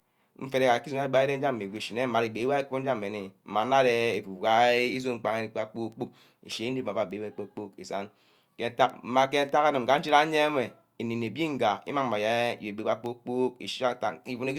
infene gbag igeh izome amegor ishineh gbaye gameh mmanor ke ngwehe izome bagi bageh meh kpor-kpork ishi enwe abbeh guma abeh kpor-kpork isani ke ntack meh keh agim aje enwe ene-nebi igam, imang meh ayibe ebi-bi è meh eshi akai, iguneh ke